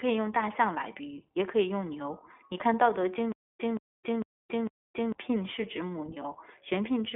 可以用大象来比喻，也可以用牛。你看《道德经》”，牝是指母牛，玄牝之